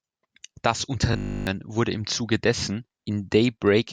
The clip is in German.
Das Unternehmen wurde im Zuge dessen in Daybreak